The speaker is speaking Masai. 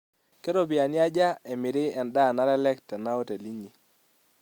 keropiyani aja emiri endaa nalelek teena hoteli inyi